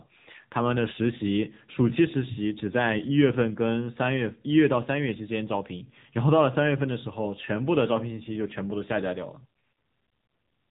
他们的实习，暑期实习只在一月份跟三月，一月到三月之间招聘，然后到了三月份的时候，全部的招聘信息就全部都下架掉了。